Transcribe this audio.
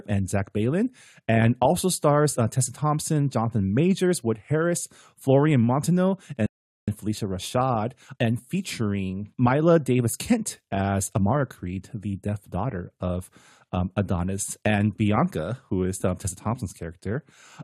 and Zach Baylin, and also stars uh, Tessa Thompson, Jonathan Majors, Wood Harris, Florian Munteanu, and Phylicia Rashad, and featuring Mila Davis Kent as Amara Creed, the deaf daughter of um, Adonis and Bianca, who is um, Tessa Thompson's character.